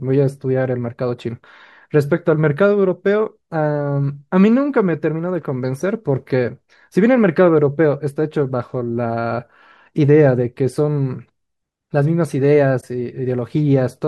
voy a estudiar el mercado chino. Respecto al mercado europeo, am, a mí nunca me terminó de convencer porque si bien el mercado europeo está hecho bajo la idea de que son las mismas ideas, i- ideologías, todos